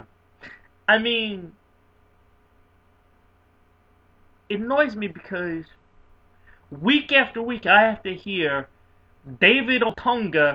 I mean, it annoys me because week after week I have to hear David Otunga